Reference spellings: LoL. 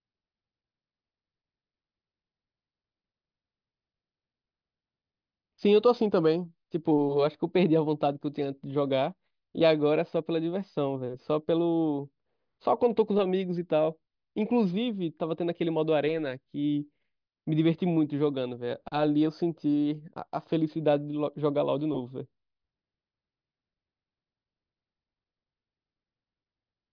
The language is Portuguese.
Sim, eu tô assim também, tipo, eu acho que eu perdi a vontade que eu tinha antes de jogar e agora é só pela diversão, velho, só pelo... só quando tô com os amigos e tal. Inclusive, tava tendo aquele modo arena que... Me diverti muito jogando, velho. Ali eu senti a, a felicidade de lo- jogar LoL de novo, velho.